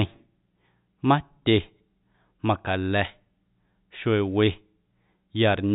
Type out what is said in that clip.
matye, macala̱, xuewe, yarñe,